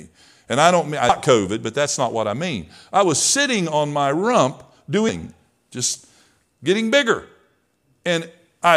And I don't I, got COVID, but that's not what I mean. I was sitting on my rump doing nothing, just getting bigger. And I